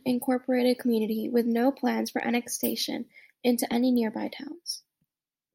unincorporated community, with no plans for annexation into any nearby towns.